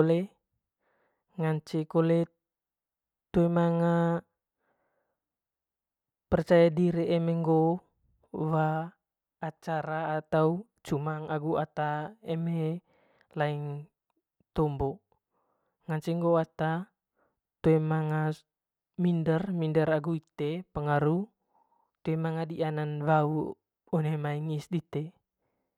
kole ngance kole toe manga percaya diri eme ngoo wa acata atau cumang agu ata eme laing tombo nganceng ngoo ata toe manga minder agu ite pengaru toe manga dian wau one mai ngiis dite.